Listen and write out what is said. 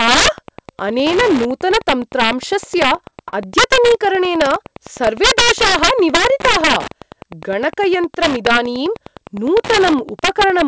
आह्, अनेन नूतनतन्त्रांशस्य अद्यतनीकरणेन सर्वे दोषाः निवारिताः। गणकयन्त्रमिदानीं नूतनं उपकरणम्